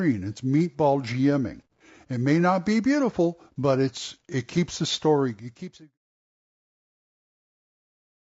screen. It's meatball GMing. It may not be beautiful, but it's it keeps the story, it keeps it going, the pace.